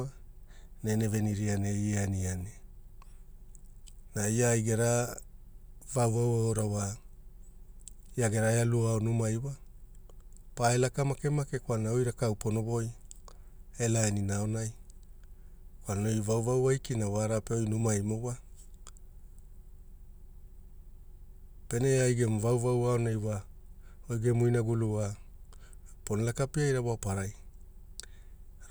ne ene veniria ne ie aniani. Na ia ai gera vauvau aura wa, ia gera ealu ao numai pae laka make make kwalana oi rakaau pono voi elaanina aonai kwalana oi vauvau aikina wara pe oi numaimo wa. Pene ai gemu vauvau aonai wa, oi gemu ingulu wa, pono laka piai rawaparai,